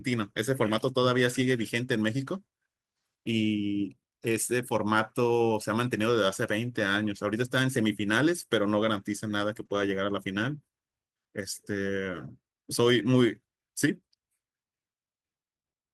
argentino. Ese formato todavía sigue vigente en México y ese formato se ha mantenido desde hace 20 años. Ahorita está en semifinales, pero no garantiza nada que pueda llegar a la final. Este, soy muy, sí,